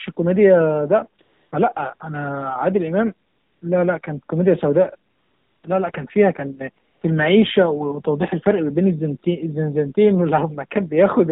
الكوميديا ده فلا انا عادل امام لا لا كانت كوميديا سوداء لا لا كان فيها كان في المعيشة وتوضيح الفرق بين الزنتين الزنزانتين ولما كان بياخد